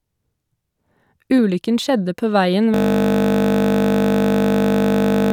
Ulykken skjedde på veien